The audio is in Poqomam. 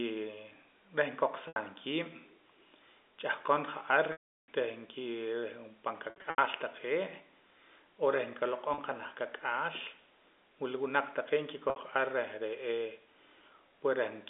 reh nkoqsaa kiib' ch'ah qoon ka'ar nkii reh pan kak'aal taqee' o reh nkiloq'om janaj kak'aal wila winaq taqee' nikikoj ar reh re'ee reh